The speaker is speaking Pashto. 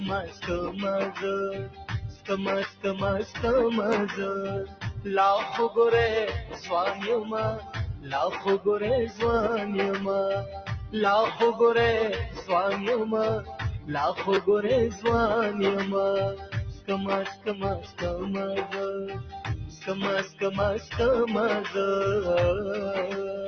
کماس کماز کماس کماس کماز لاخ ګره ځوانیو ما لاخ ګره ځوانیو ما لاخ ګره ځوانیو ما لاخ ګره ځوانیو